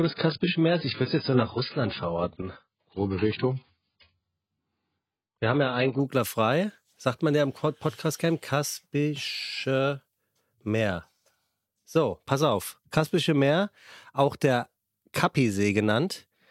das Kaspische Meer ist? Ich würde es jetzt so nach Russland verorten. Grobe Richtung. Wir haben ja einen Googler frei. Sagt man ja im Podcast-Camp Kaspische Meer. So, pass auf. Kaspische Meer, auch der Kapi-See genannt,